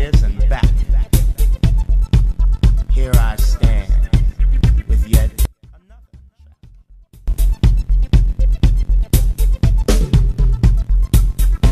years and back. Here I stand.